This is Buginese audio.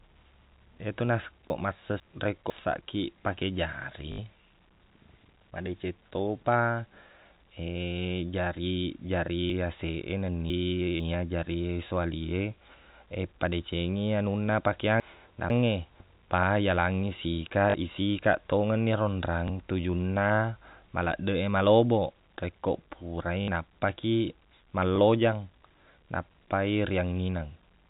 Iyatu nas- rekko massessaqkiq pake jari madeceng to pa jari- jari yaseq e nennia jari siwali e eppadecengi anunna pakeang e nappa yalangngi sikaq isikaq tongengni ro nrang tujunna maladdeq e maloboq rekko purai nappakiq mallojang nappai riangnginang